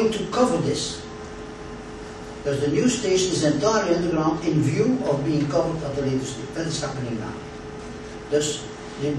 to cover this because the new station is entirely underground in view of being covered at a later stage. That is happening now. Thus, being